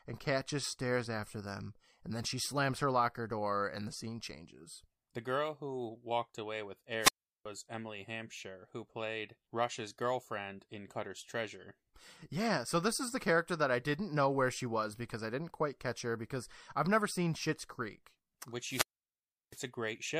and Kat just stares after them. And then she slams her locker door, and the scene changes. The girl who walked away with Eric was Emily Hampshire, who played Rush's girlfriend in Cutter's Treasure. Yeah, so this is the character that I didn't know where she was because I didn't quite catch her because I've never seen Schitt's Creek. Which a great